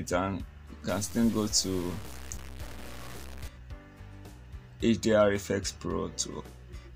and can still go to HDR Efex Pro to